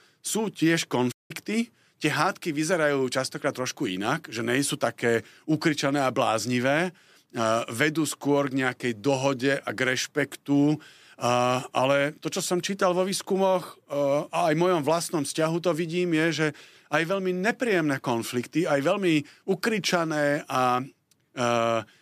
sú tiež konflikty, tie hádky vyzerajú častokrát trošku inak, že nie sú také ukričané a bláznivé, vedú skôr k nejakej dohode a k rešpektu, ale to, čo som čítal vo výskumoch a aj v mojom vlastnom vzťahu to vidím, je, že aj veľmi nepríjemné konflikty, aj veľmi ukričané a E,